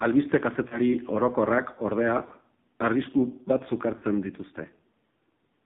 Albiste-kazetari orokorrak, ordea, arrisku batzuk hartzen dituzte.